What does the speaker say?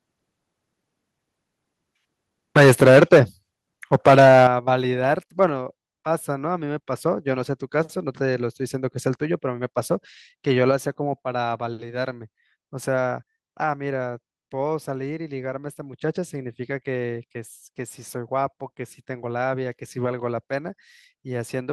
para distraerte. O para validar, bueno, pasa, ¿no? A mí me pasó, yo no sé tu caso, no te lo estoy diciendo que es el tuyo, pero a mí me pasó que yo lo hacía como para validarme. O sea, ah, mira, puedo salir y ligarme a esta muchacha, significa que, que, s- que sí soy guapo, que sí tengo labia, que sí valgo la pena. Y haciéndome